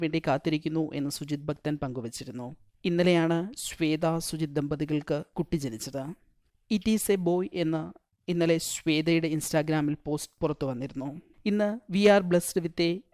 വേണ്ടി കാത്തിരിക്കുന്നു എന്ന് സുജിത് ഭക്തൻ പങ്കുവച്ചിരുന്നു ഇന്നലെയാണ് ശ്വേത സുജിത് ദമ്പതികൾക്ക് കുട്ടി ജനിച്ചത് ഇറ്റ് ഈസ് എ ബോയ് എന്ന് ഇന്നലെ ശ്വേതയുടെ ഇൻസ്റ്റാഗ്രാമിൽ പോസ്റ്റ് പുറത്തു വന്നിരുന്നു ഇന്ന് we are blessed with A